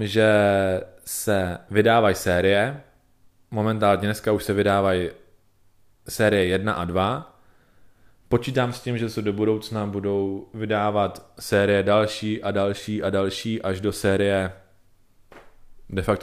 že se vydávají série, momentálně dneska už se vydávají série 1 a 2. Počítám s tím, že se do budoucna budou vydávat série další a další a další až do série de facto